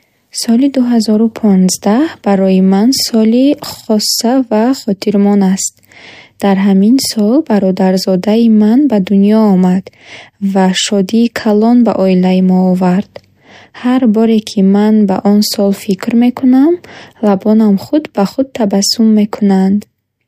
Соли дуҳазору понздаҳ барои ман соли хоса ва хотирмон аст. Дар ҳамин сол бародарзодаи ман ба дунё омад ва шодии калон ба оилаи мо овард. Ҳар боре ки ман ба он сол фикр мекунам, лабонам худ ба худ табассум мекунанд.